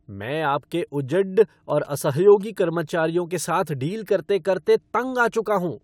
मैं आपके उजड्ड और असहयोगी कर्मचारियों के साथ डील करते करते तंग आ चुका हूँ।